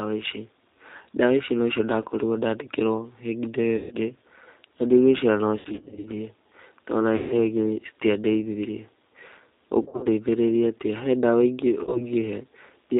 ici, ndawa ici nocio ndakorirwo ndandĩkĩrwo hĩndĩ ĩyo ĩngĩ na ndĩgweciria no cindeithie, tondũ nginya ĩyo ĩngĩ citiandeithirie, ũkũndeithĩrĩria atĩa? he ndawa ngĩ ũngĩhe irĩa